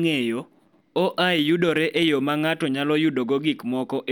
ng�eyo, OI yudore e yo ma ng�ato nyalo yudogo gik moko